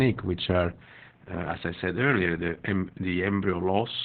which are, uh, as I said earlier, the, em- the embryo loss,